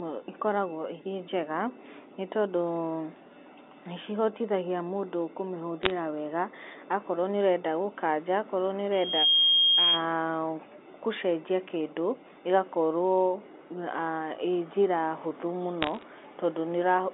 ikoragwo irĩ njega nĩ tondũ nĩcihotithagia mũndũ kũmĩhũthĩra wega. Akorwo nĩ ũrenda gũkanja, akorwo nĩ ũrenda aah gũcenjia kĩndũ ĩgakorwo aah ĩĩ njĩra hũthũ mũno tondũ